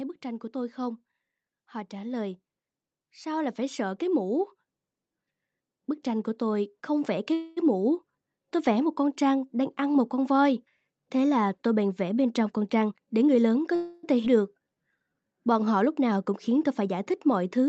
bức tranh của tôi không. Họ trả lời, sao là phải sợ cái mũ? Bức tranh của tôi không vẽ cái mũ. Tôi vẽ một con trăng đang ăn một con voi. Thế là tôi bèn vẽ bên trong con trăng để người lớn có thể hiểu được. Bọn họ lúc nào cũng khiến tôi phải giải thích mọi thứ.